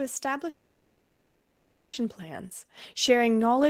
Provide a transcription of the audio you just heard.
establishing plans, sharing knowledge